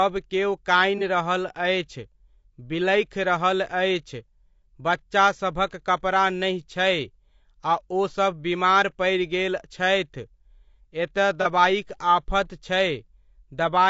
सब केओ कानि रहल अछि, बिलखि रहल अछि, बच्चासभक कपड़ा नहि छै आ ओसभ बीमार पड़ि गेल छथि, एतय दबाइक आफत छै, दबाइ